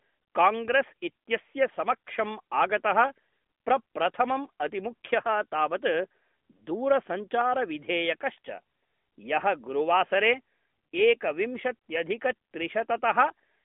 काङ्ग्रेस् इत्येतस्य समक्षं आगतः प्रप्रथमं अतिमुख्यः तावत् दूरसञ्चारविधेयकश्च, यः गुरुवासरे एकविंशत्यधिकत्रिशततः